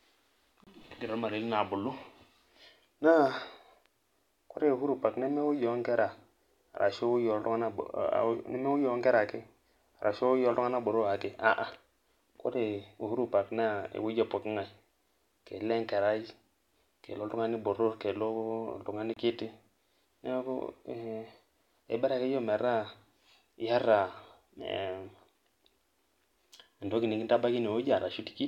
koree uhuru park namewoi onkera ake arashu ewoi oltunganak botorok kelo enkerai kelo oltungani botor kelo orkiti bora akeyie metaa iyata entoki nikilo aitabaki inewueji